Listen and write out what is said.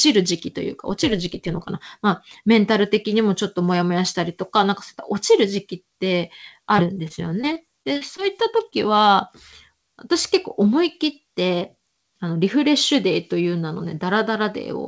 ちる時期というか、落ちる時期っていうのかな。まあメンタル的にもちょっとモヤモヤしたりとか、なんかそういった落ちる時期ってあるんですよね。で、そういった時は、私結構思い切って、あの、リフレッシュデーという名のね、ダラダラデーを